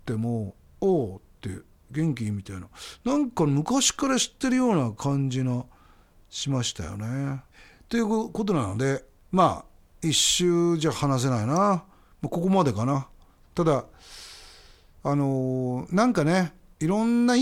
ても「おう」って元気みたいななんか昔から知ってるような感じがしましたよねということなのでまあ一周じゃ話せないなここまでかなただあのー、なんかねいろんな意